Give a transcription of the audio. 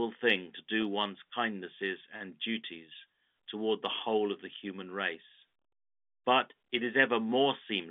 thing to do one's kindnesses and duties toward the whole of the human race, but it is ever more seemly